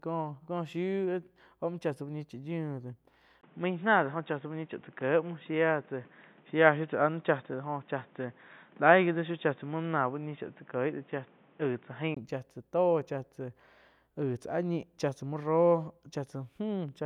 có-có shiu báh muo chá tsá uh ñi cha yiu. Main náh de jo cha tsá úh ñi chá tsá kie muo shía, shia shiu tsá áh ni cha tsa, chá tsá laig gii shiu áh nain cha tsá, muoh nain ná uh ñi cha tsá kieh, aig tsá ain cha tsá tó chá tsá aig tsá áh ñih, aig tsá mü roh chá tsá mü cha